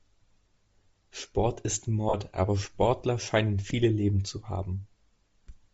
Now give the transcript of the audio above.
Sport ist Mord, aber Sportler scheinen viele Leben zu haben.